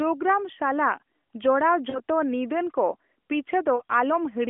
programme ᱥᱟᱞᱟᱜ ᱡᱚᱲᱟᱣ ᱡᱚᱛᱚ ᱱᱤᱫᱟᱹᱱ ᱠᱚ ᱯᱤᱪᱷᱟᱹ ᱫᱚ ᱟᱞᱚᱢ